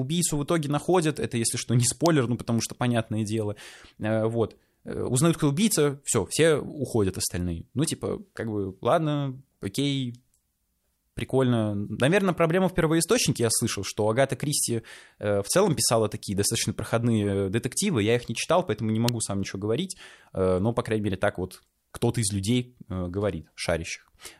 убийцу в итоге находят, это если что не спойлер, ну потому что понятное дело, э, вот, э, узнают, кто убийца, все, все уходят остальные, ну типа, как бы, ладно, окей, прикольно. Наверное, проблема в первоисточнике, я слышал, что Агата Кристи э, в целом писала такие достаточно проходные детективы, я их не читал, поэтому не могу сам ничего говорить, э, но, по крайней мере, так вот кто-то из людей э, говорит, шарящих.